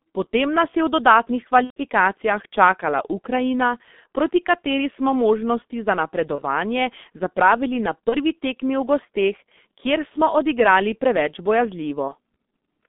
Potem nas je v dodatnih kvalifikacijah čakala Ukrajina, proti kateri smo možnosti za napredovanje zapravili na prvi tekmi v gosteh, kjer smo odigrali preveč bojazljivo.